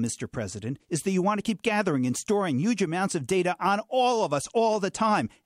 Mr. President, is that you want to keep gathering and storing huge amounts of data on all of us all the time,